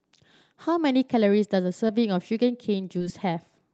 how many calories does a serving of Sugar Cane Juice have